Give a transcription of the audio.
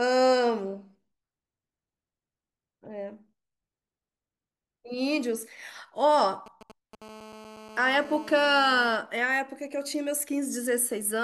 amo. é, Índios. Ó, A época, é a época que eu tinha meus quinze dezesseis